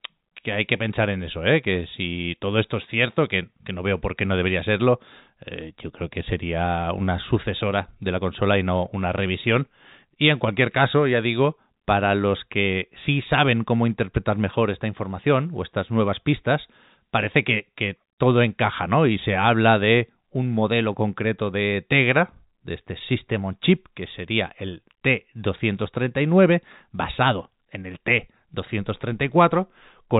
que hay que pensar en eso, ¿eh? que si todo esto es cierto, que, no veo por qué no debería serlo, eh, yo creo que sería una sucesora de la consola y no una revisión. Y en cualquier caso, ya digo, para los que sí saben cómo interpretar mejor esta información o estas nuevas pistas, parece que, todo encaja, ¿no? Y se habla de un modelo concreto de Tegra, de este System on Chip, que sería el T239, basado en el T 234 con